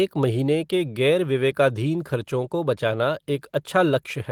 एक महीने के गैर विवेकाधीन खर्चों को बचाना एक अच्छा लक्ष्य